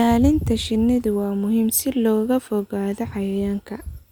Ilaalinta shinnidu waa muhiim si looga fogaado cayayaanka.